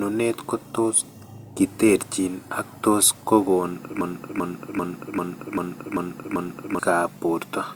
Nyonunet kotos kiterchin ak tos kokoon borto.